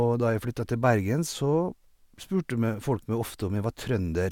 Og da jeg flytta til Bergen, så spurte me folk meg ofte om jeg var trønder.